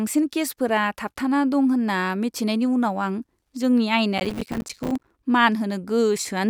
बांसिन केसफोरा थाबथाना दं होन्ना मिथिनायनि उनाव आं जोंनि आयेनारि बिखान्थिखौ मान होनो गोसोआनो